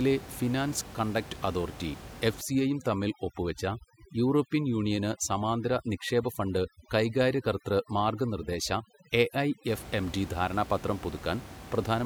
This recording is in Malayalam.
ഫിനാൻസ് കണ്ടക്റ്റ് അതോറി എഫ്സിഐയും തമ്മിൽ ഒപ്പുവച്ച യൂറോപ്യൻ യൂണിയന് സമാന്തര നിക്ഷേപ ഫണ്ട് കൈകാര്യകർതൃ മാർഗ്ഗനിർദ്ദേശ എഐഎഫ്എംഡി ധാരണാപത്രം പുതുക്കാൻ പ്രധാനമന്ത്രി